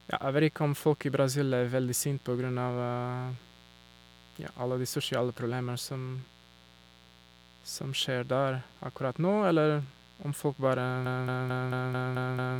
Ja, jeg vet ikke om folk i Brasil er veldig sint på grunn av, ja, alle de sosiale problemer som som skjer der akkurat nå, eller om folk bare,